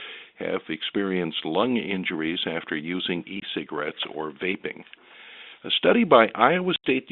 have experienced lung injuries after using e cigarettes or vaping. A study by Iowa State